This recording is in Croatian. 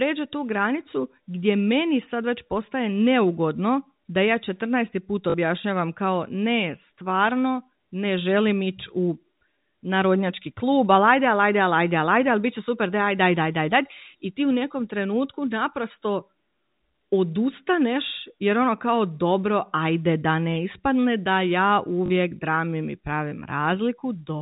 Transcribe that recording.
pređe tu granicu gdje meni sad već postaje neugodno da ja 14. put objašnjavam kao ne, stvarno ne želim ići u narodnjački klub, ali ajde, ali ajde, ali ajde, ali ajde, bit će super, daj, daj, daj, daj, daj. I ti u nekom trenutku naprosto odustaneš jer ono kao dobro, ajde da ne ispadne da ja uvijek dramim i pravim razliku,